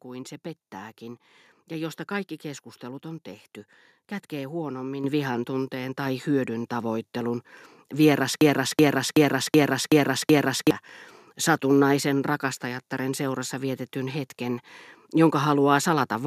kuin se pettääkin, ja josta kaikki keskustelut on tehty, kätkee huonommin vihan tunteen tai hyödyn tavoittelun, vieraskäynnin, satunnaisen rakastajattaren seurassa vietetyn hetken, jonka haluaa salata